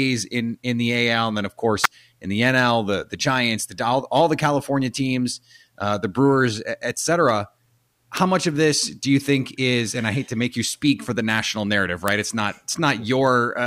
in in the AL, and then of course in the NL, the the Giants, the all, all the California teams, uh, the Brewers, etc. How much of this do you think is? And I hate to make you speak for the national narrative, right? It's not it's not your